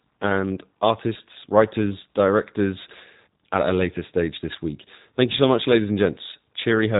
and artists, writers, directors at a later stage this week. Thank you so much, ladies and gents. Cheery